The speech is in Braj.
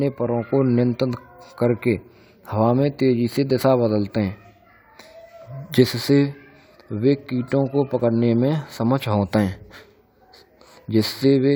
paro ko naiwnatam karkai hawa maiin tejee se disha badalate hain. Jissai va keeto ko pakdanai maiin